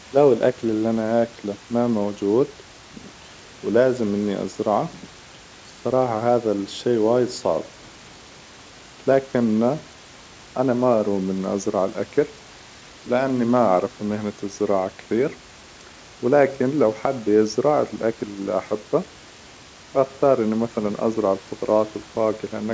لو الأكل إللي أنا أكله ما موجود! ولازم إني أزرعه الصراحة هذا الشي وايد صعب، لكنه أنا ما أروم إني أزرع الأكل، لأني ما عرف مهنة الزراعة كثير، ولكن لو حد يزرع الأكل إللي أحبه فاختار مثلا إن أزرع الخظروات والفواكة لأني